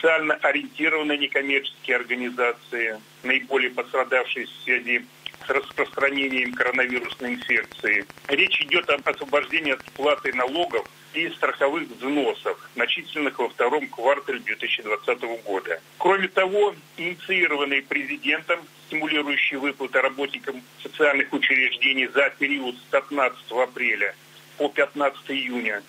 социально ориентированные некоммерческие организации, наиболее пострадавшие в связи с распространением коронавирусной инфекции. Речь идет об освобождении от платы налогов – и страховых взносов, начисленных во втором квартале 2020 года. Кроме того, инициированный президентом стимулирующие выплаты работникам социальных учреждений за период с 15 апреля по 15 июня